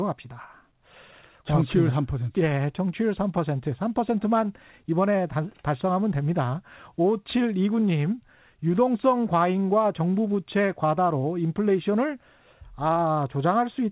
갑시다. 정치율 3%. 예, 정치율 3%. 3%만 이번에 달성하면 됩니다. 5729님, 유동성 과잉과 정부 부채 과다로 인플레이션을 아, 조장할 수